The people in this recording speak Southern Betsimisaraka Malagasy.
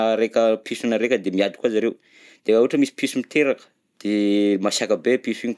raika piso na raika de miady koa zareo, de raha ohatra hoe piso miteraka de masiaka be piso iny